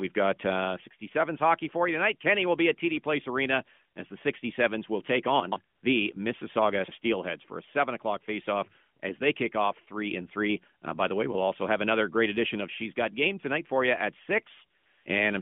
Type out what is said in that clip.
we've got 67s hockey for you tonight. Kenny will be at TD Place Arena as the 67s will take on the Mississauga Steelheads for a 7 o'clock faceoff as they kick off 3 and 3. Uh, by the way, we'll also have another great edition of She's Got Game tonight for you at 6. And I'm